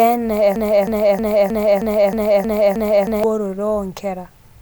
enaa enkibooroto oonkera